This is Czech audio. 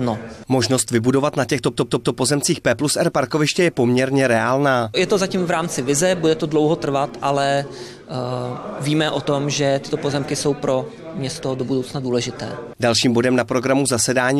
Možnost vybudovat na těchto pozemcích P plus R parkoviště je poměrně reálná. Je to zatím v rámci vize, bude to dlouho trvat, ale eh, víme o tom, že tyto pozemky jsou pro město do budoucna důležité. Dalším bodem na programu zasedání